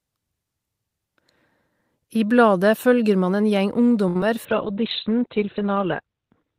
I bladet følger man en gjeng ungdommer fra audition til finale.